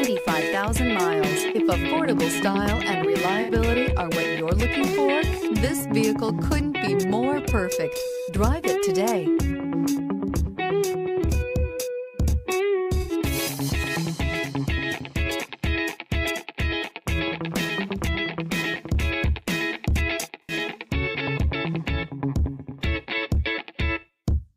95,000 miles. If affordable style and reliability are what you're looking for, this vehicle couldn't be more perfect. Drive it today.